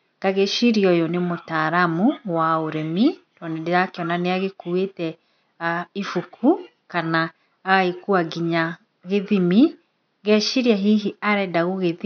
ngagĩciria ũyũ nĩ mũtaramu wa ũrĩmi, tondũ nĩ ndĩrakĩona nĩagĩkuĩte ibuku kana agagĩkua nginya gĩthimi. Ngeciria hihi arenda gũgĩthima